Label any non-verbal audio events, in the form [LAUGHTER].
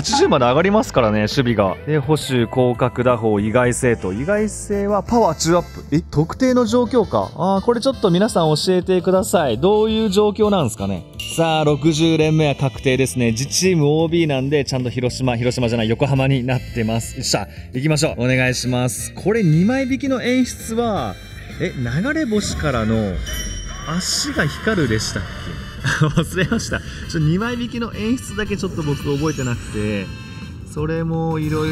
80まで上がりますからね守備がで保守広角打法意外性と意外性はパワーチューアップえ特定の状況かああこれちょっと皆さん教えてくださいどういう状況なんですかねさあ60連目は確定ですね自チーム OB なんでちゃんと広島広島じゃない横浜になってますよっしゃ行きましょうお願いしますこれ2枚引きの演出はえ流れ星からの足が光るでしたっけ [LAUGHS] 忘れましたちょ2枚引きの演出だけちょっと僕覚えてなくてそれもいろ